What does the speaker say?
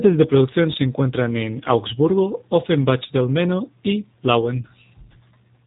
de producción se encuentran en Augsburgo, Offenbach del Meno y Plauen.